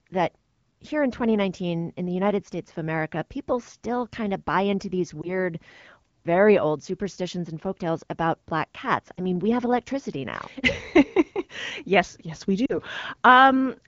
that here in 2019 in the United States of America, people still kind of buy into these weird very old superstitions and folktales about black cats. I mean, we have electricity now. yes, yes, we do. Um,